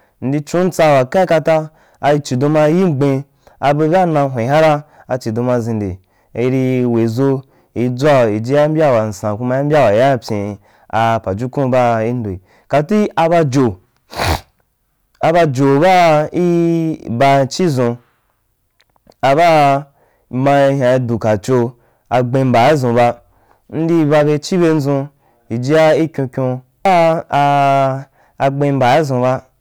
mndi chon on tsa wa kai kata a chidon mai yin abu baa mnai hwekara ma ʒinde iri weʒo i dʒwau ijia i mbya wansan kuma imbey wa ya yai pyén wa yaya ipyen a pajukun baa i ndo kati abajo abajo baa i ba chifʒun abah mma hyain du ka cho agbin mba a dʒun ba ndii babe chiben dʒun ijia i kyeukun baa a- agbim mbaadgun ba.